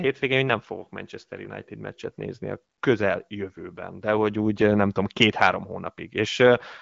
hétvégén, hogy nem fogok Manchester United meccset nézni a közel jövőben, de hogy úgy nem tudom, két-három hónapig. És e,